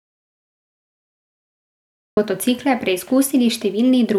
motocikle preizkusili številni